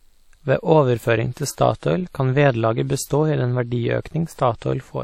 Ved overføring til Statoil kan vederlaget bestå i den verdiøkning Statoil